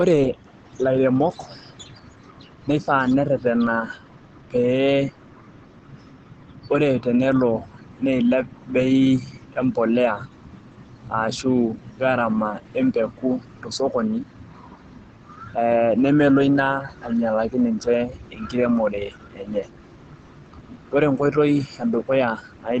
Ore ilairemok neifaa nereretena ore teneilep bei embolea ashuu garama empeku tosokoni nemelo ina ainyialaki ninche enkiremore enye ore enkoitoi edukuya naadim